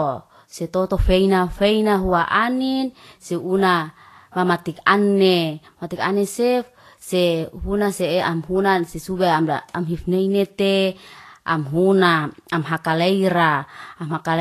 Setoto feina feina hua anin sihuna. Mamatik ane, mamtik ani sef, sefuhana sehe amhuna sisuba amra amhifneinete amhuna. Am hakai laira, am haka